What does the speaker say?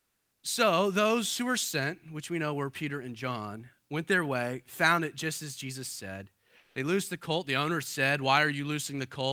so those who were sent, which we know were Peter and John, went their way, found it just as Jesus said. They loosed the colt. The owner said, Why are you loosing the colt?